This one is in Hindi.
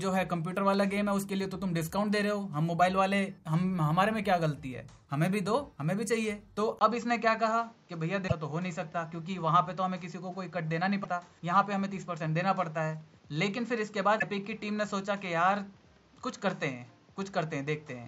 जो है कंप्यूटर वाला गेम है उसके लिए तो तुम डिस्काउंट दे रहे हो हम मोबाइल वाले हम हमारे में क्या गलती है हमें भी दो हमें भी चाहिए तो अब इसने क्या कहा कि भैया तो हो नहीं सकता क्योंकि वहां पे तो हमें किसी को कोई कट देना नहीं पड़ता यहाँ पे हमें तीस परसेंट देना पड़ता है लेकिन फिर इसके बाद एपिक की टीम ने सोचा कि यार कुछ करते हैं कुछ करते हैं देखते हैं